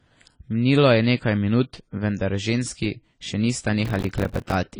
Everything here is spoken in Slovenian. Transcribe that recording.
Minilo je nekaj minut, vendar ženski še nista nehali klepetati.